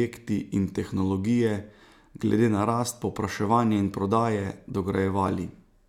objekti in tehnologije, glede na rast povpraševanja in prodaje, dograjevali.